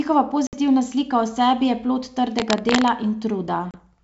Njihova pozitivna slika o sebi je plod trdega dela in truda.